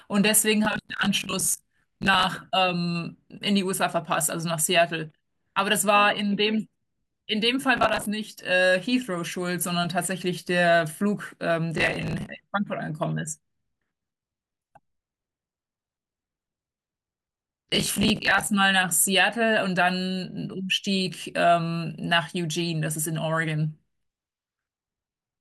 und deswegen habe ich den Anschluss nach ähm, in die USA verpasst, also nach Seattle. Aber das war in dem in dem Fall war das nicht äh, Heathrow schuld, sondern tatsächlich der Flug, ähm, der in Frankfurt angekommen ist. Ich fliege erstmal nach Seattle und dann einen Umstieg ähm, nach Eugene, das ist in Oregon.